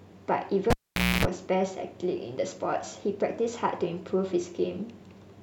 but even was best athlete in the sport he practised hard to improve his game